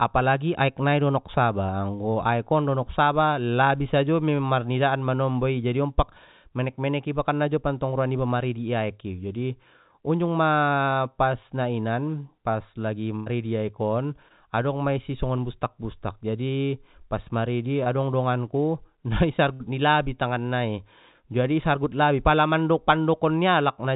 apalagi aek na donok saba anggo aek on donok saba labi sajo mei marnidaan manombo i jadi ompak menek menek iba kan najopan tong roa niba maridi di i aek i jadi, unjung ma pas na inan pas lagi maridi di aek on adong ma isi songon bustak bustak jadi, pas maridi adong dongan ku na di sargut ni labi tangan nai jadi isargut labi pala mandok pandokon ni alak na